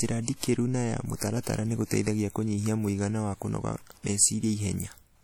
njĩra ndikĩru na ya mũtaratara nĩ gũteithagia kũnyihia mũigana wa kũnoga meciria ihenya.